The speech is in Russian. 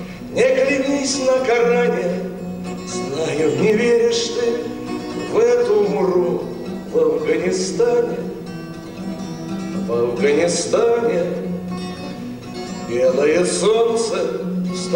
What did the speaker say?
Не клянись на Коране, знаю, не веришь ты в эту муру в Афганистане. В Афганистане белое солнце